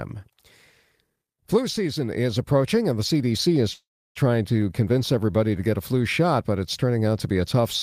Flu season is approaching, and the CDC is trying to convince everybody to get a flu shot, but it's turning out to be a tough